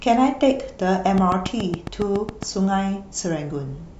Can I Take The M R T to Sungei Serangoon